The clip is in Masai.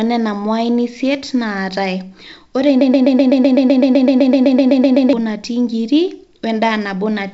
toonena mwain isiet naatai, ore ina natii inkiri wendaa nabo natii